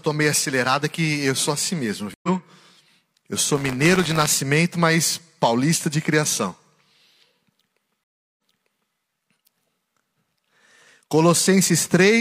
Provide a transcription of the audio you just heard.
estou meio acelerada, é que eu sou assim mesmo, viu? Eu sou mineiro de nascimento, mas paulista de criação. Colossenses 3,